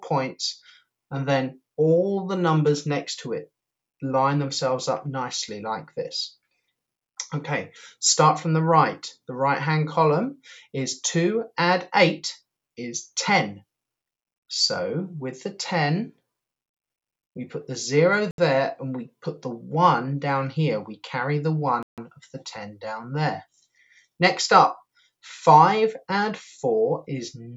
points and then all the numbers next to it line themselves up nicely like this. Okay, start from the right. The right hand column is 2 add 8 is 10. So with the 10, we put the 0 there and we put the 1 down here. We carry the 1 of the 10 down there. Next up, 5 add 4 is